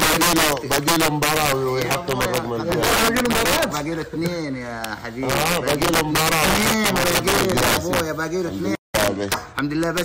باقي له باقي له مباراه ويحطم الرقم القياسي باقي له مباراه باقي له اثنين يا حبيبي اه باقي له مباراه ويحطم الرقم القياسي ابويا باقي له اثنين الحمد لله بس